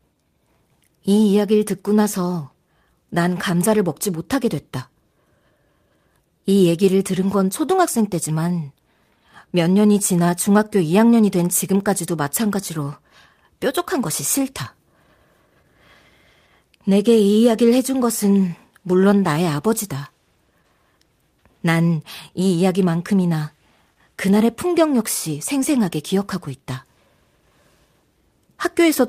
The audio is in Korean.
이 이야기를 듣고 나서 난 감자를 먹지 못하게 됐다. 이 얘기를 들은 건 초등학생 때지만 몇 년이 지나 중학교 2학년이 된 지금까지도 마찬가지로 뾰족한 것이 싫다. 내게 이 이야기를 해준 것은 물론 나의 아버지다. 난 이 이야기만큼이나 그날의 풍경 역시 생생하게 기억하고 있다. 학교에서